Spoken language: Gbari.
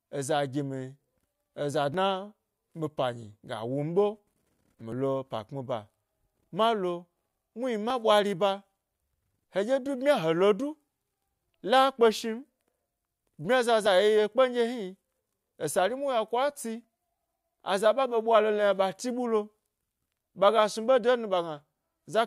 eza gimi eza dua mi panyi ga wumɓe, milo pa kpmi ba malo muhni ma ɓwa riba heɗyedu bmya helodu la kpe shin bmya zaza woyi yekpe nɗye hni esa ri muhni a kwa tsi, aza ɓa ɓe ɓwa lolon yna ɓa ti ɓulo, ɓaga snu ɓede nu, ɓa gna, za